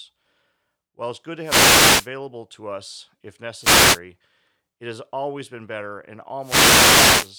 While it's good to have the courts available to us if necessary, it has always been better in almost all cases